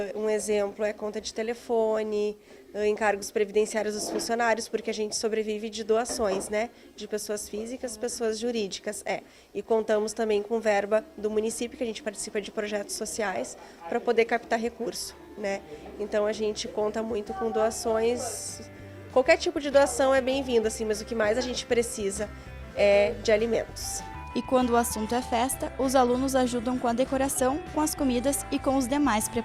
um exemplo é conta de telefone, ah, encargos previdenciários dos funcionários, porque a gente sobrevive de doações, né? De pessoas físicas, pessoas jurídicas, é. E contamos também com verba do município, que a gente participa de projetos sociais, para poder captar recurso, né? Então a gente conta muito com doações. Qualquer tipo de doação é bem-vindo, assim, mas o que mais a gente precisa é de alimentos. E quando o assunto é festa, os alunos ajudam com a decoração, com as comidas e com os demais